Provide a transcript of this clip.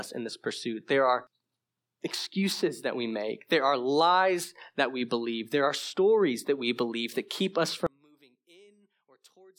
us in this pursuit. There are excuses that we make. There are lies that we believe. There are stories that we believe that keep us from moving in or towards